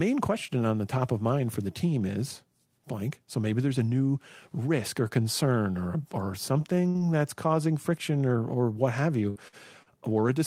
main question on the top of mind for the team is blank. So maybe there's a new risk or concern or, or something that's causing friction or, or what have you, or a